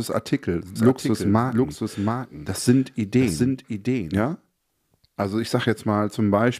Luxusartikel, Luxusmarken, das sind Ideen. Ja, also ich sage jetzt mal zum Beispiel